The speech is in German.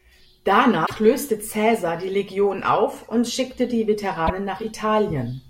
Danach löste Caesar die Legion auf und schickte die Veteranen nach Italien.